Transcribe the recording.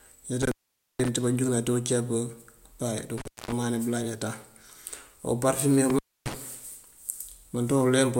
ineenţá ţí bánjúŋa ţí ceep pay aruka umani bëlañaţan. O parëfume umëënţun uleemp